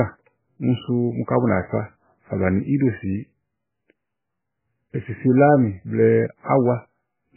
ùni sù bùni kà bàa yifà bàni íɖò si èsèse ulànì blɛ̀ɛ àwa